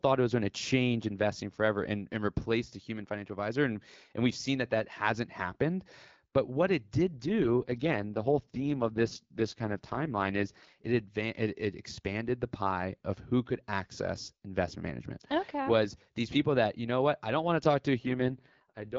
thought it was going to change investing forever and, and replace the human financial advisor and and we've seen that that hasn't happened but what it did do, again, the whole theme of this this kind of timeline is it advan- it, it expanded the pie of who could access investment management. Okay, was these people that you know what I don't want to talk to a human. I don't